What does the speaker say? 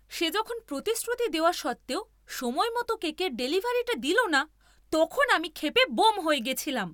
সে যখন প্রতিশ্রুতি দেওয়া সত্ত্বেও সময়মতো কেকের ডেলিভারিটা দিল না, তখন আমি ক্ষেপে ব্যোম হয়ে গেছিলাম।